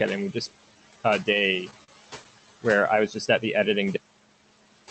at it and we just spent like a day where I was just at the editing couch